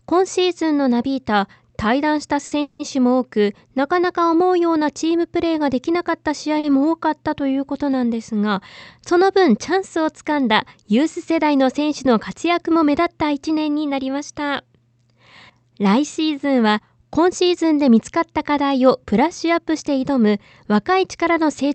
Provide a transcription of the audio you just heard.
今シーズンのナビータ退団した選手も多く、なかなか思うようなチームプレーができなかった試合も多かったということなんですが、その分チャンスをつかんだユース世代の選手の活躍も目立った1年になりました。来シーズンは今シーズンで見つかった課題をプラッシュアップして挑む若い力の成